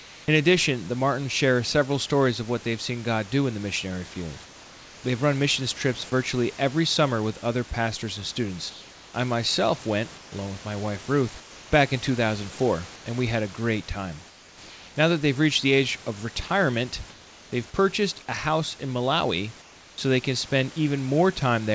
In addition, the Martins share several stories of what they've seen God do in the missionary field. They've run missions trips virtually every summer with other pastors and students. I myself went, along with my wife Ruth, back in 2004, and we had a great time. Now that they've reached the age of retirement, they've purchased a house in Malawi so they can spend even more time